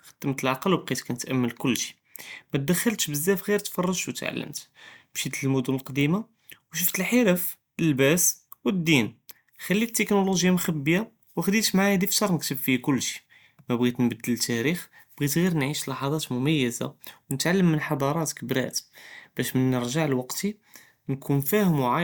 חדמת לעקל, ו בבקת קנתאמל קולשי, מתחדלתש בזאף גר תפרחת ותעלמת, משית ללמדין לקדימה ושפת אלחרף וללבאס ו אלדין, חלית טכנולוגיה מוכביא ו חדית פידי פשר נכתוב פיה קולשי, מבג'ית נבדל תאריח בג'ית גר נעיש ללחת ממיزة, ונתעלם מאלח'דראת כבארת באש מינין נרג'ע לווקתי נكون פהמ